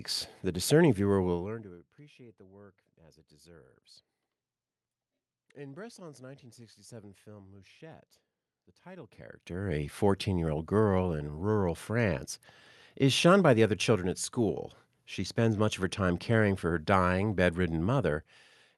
the discerning viewer will learn to appreciate the work as it deserves. In Bresson's 1967 film Mouchette, the title character, a 14 year old girl in rural France, is shunned by the other children at school she spends much of her time caring for her dying, bedridden mother